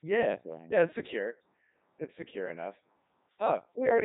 yeah, yeah. It's secure. It's secure enough. Oh, we already